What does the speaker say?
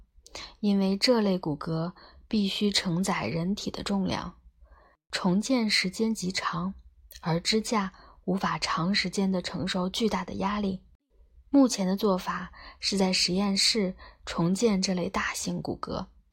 因为这类骨骼必须承载人体的重量，重建时间极长，而支架无法长时间的承受巨大的压力。目前的做法是在实验室重建这类大型骨骼，